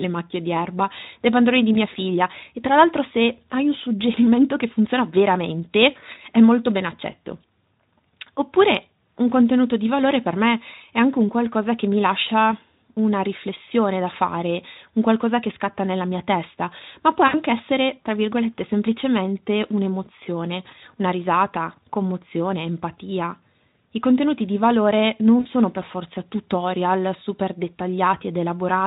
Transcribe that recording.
le macchie di erba dai pantaloni di mia figlia. E tra l'altro se hai un suggerimento che funziona veramente, è molto ben accetto. Oppure un contenuto di valore per me è anche un qualcosa che mi lascia una riflessione da fare, un qualcosa che scatta nella mia testa, ma può anche essere, tra virgolette, semplicemente un'emozione, una risata, commozione, empatia, i contenuti di valore non sono per forza tutorial super dettagliati ed elaborati,